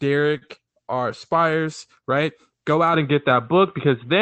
Derrick R. Spires, right? Go out and get that book because then,